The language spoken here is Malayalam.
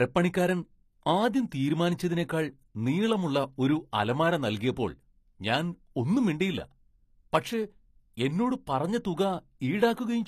മരപ്പണിക്കാരൻ ആദ്യം തീരുമാനിച്ചതിനേക്കാൾ നീളമുള്ള ഒരു അലമാര നൽകിയപ്പോൾ ഞാൻ ഒന്നും മിണ്ടിയില്ല , പക്ഷേ എന്നോട് പറഞ്ഞ തുക ഈടാക്കുകയും